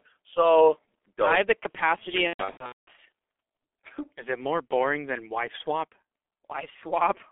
So don't. I have the capacity Gym in class, my nuts. Huh? is it more boring than wife swap? Wife swap.